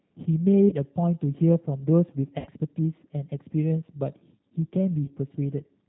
he made it a point to hear from those with expertise and experience but he can be persuaded